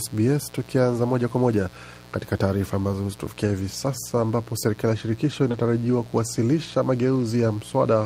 SBS, tukianza moja kwa moja katika taarifa ambazo zimetufikia hivi sasa, ambapo serikali ya shirikisho inatarajiwa kuwasilisha mageuzi ya mswada